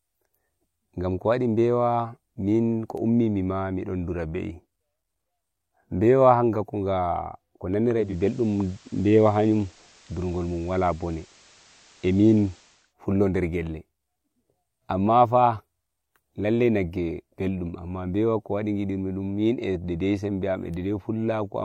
gam ko wadi bewa min ko ummi mima mi don ndura be'i bewa hanga ko nanmi beldum mun bewa hanjn ndurgol mun wala bone e min pullo nder gelle amma fa lalle nagge beldum amma bewa ko wadi gidumi dum min e dai- dai sembe am dai- dai pullaku